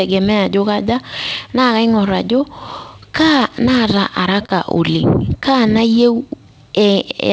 neitegemea ajo kaja naa kaing'or ajo kaa naata araka oleng kaa nayieu